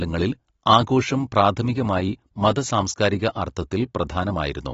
ആഘോഷം പ്രാഥമികമായി മത സാംസ്കാരിക അർത്ഥത്തിൽ പ്രധാനമായിരുന്നു.